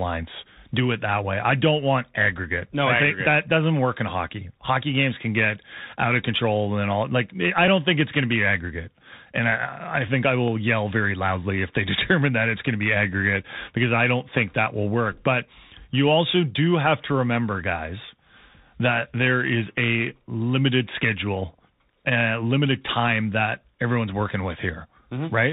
lines do it that way. I don't want aggregate. No, I aggregate. think that doesn't work in hockey. Hockey games can get out of control and all. Like I don't think it's going to be aggregate, and I, I think I will yell very loudly if they determine that it's going to be aggregate because I don't think that will work. But you also do have to remember, guys, that there is a limited schedule, and limited time that everyone's working with here. Mm-hmm. right?